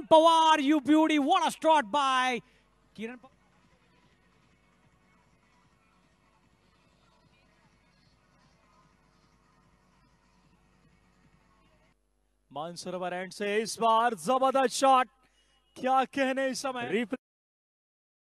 Pawar you beauty what a start by Kiran Mansarovar end से इस बार जबरदस्त शॉट क्या कहने इस समय